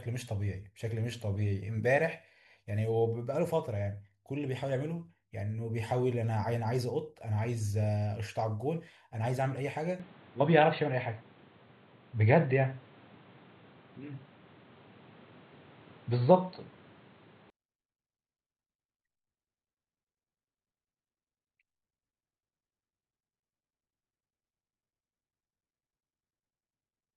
مش طبيعي بشكل مش طبيعي امبارح يعني هو بقاله فتره يعني كل اللي بيحاول يعمله يعني انه بيحاول انا عاي- انا عايز اقط انا عايز آه، اشطع الجون انا عايز اعمل اي حاجه ما بيعرفش يعمل اي حاجه بجد يعني مم. بالظبط